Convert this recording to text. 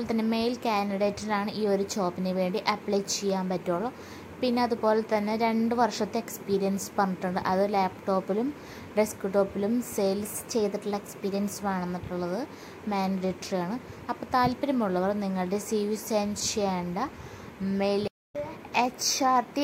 തന്നെ മെയിൽ കാൻഡിഡേറ്റിനാണ് ഈ ഒരു ജോബിന് വേണ്ടി അപ്ലൈ ചെയ്യാൻ പറ്റുള്ളൂ പിന്നെ അതുപോലെ തന്നെ രണ്ട് വർഷത്തെ എക്സ്പീരിയൻസ് പറഞ്ഞിട്ടുണ്ട് അത് ലാപ്ടോപ്പിലും ഡെസ്ക് ടോപ്പിലും സെയിൽസ് ചെയ്തിട്ടുള്ള എക്സ്പീരിയൻസ് വേണമെന്നിട്ടുള്ളത് മാൻഡേറ്ററി ആണ് അപ്പോൾ താല്പര്യമുള്ളവർ നിങ്ങളുടെ സി വി സെൻഡ് ചെയ്യേണ്ട മെയിൽ എച്ച് ആർ ടി